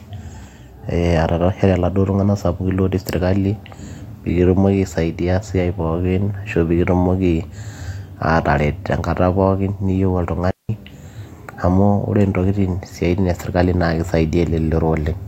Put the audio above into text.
atatashare iladuo tung'anak sapukin piikitumoki aisaidia esiai pookin ashu peekitumoki ataret tenkata pookin niyieu oltung'ani amu ore intokitin isiaitin e sirkali naa kisaidiyia elelero oleng.